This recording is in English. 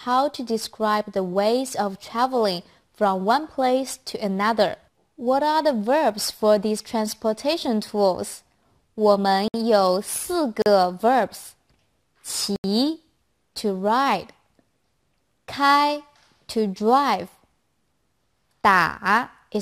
how to describe the ways of traveling from one place to another. What are the verbs for these transportation tools? 我们有四个骑 to ride, 开 to drive. 打 is